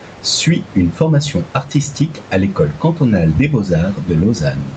suit une formation artistique à l'école cantonale des beaux-arts de Lausanne.